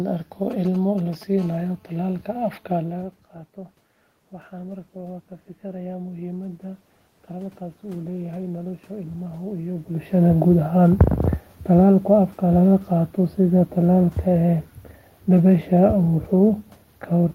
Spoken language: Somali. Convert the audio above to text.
arko ilmo la siinayo tallaalka afka laga qaato waxaan markiiba ka fikiraa muhiimadda tallaalkaas u leeyahay nolosha ilmaha iyo bulshada guud ahaan. Tallaalka afka laga qaato sida tallaalka dabaysha wuxuu ka